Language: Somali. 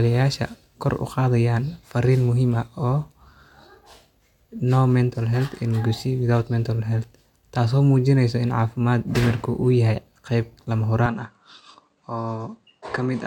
kor uqadayaan fariin taas oo mujineyso inaay tahay qeyb lama huraan ah,